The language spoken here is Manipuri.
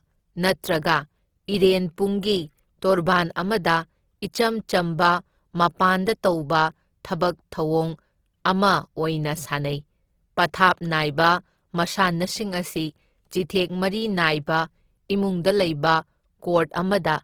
ꯅꯠꯇ꯭ꯔꯒ ꯏꯔꯦꯟꯄꯨꯡꯒꯤ ꯇꯣꯔꯕꯥꯟ ꯑꯃꯗ ꯏꯆꯝ ꯆꯝꯕ, ꯃꯄꯥꯟꯗ ꯇꯧꯕ ꯊꯕꯛ ꯊꯧꯑꯣꯡ ꯑꯃ ꯑꯣꯏꯅ ꯁꯥꯟꯅꯩ, ꯄꯊꯥꯞ ꯅꯥꯏꯕ ꯃꯁꯥꯟꯅꯁꯤꯡ ꯑꯁꯤ ꯆꯤꯊꯦꯛ ꯃꯔꯤ ꯅꯥꯏꯕ, ꯏꯃꯨꯡꯗ ꯂꯩꯕ ꯀꯣꯔꯠ ꯑꯃꯗ